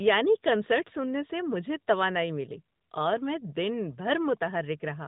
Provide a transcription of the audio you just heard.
یانی concert سننے سے مجھے توانائی ملی اور میں دن بھر متحرک رہا۔